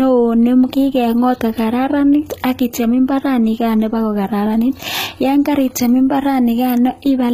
neo nekikengot kokararanit akitem imbaranikan ipokokararanit, yon karoten imbaranikanito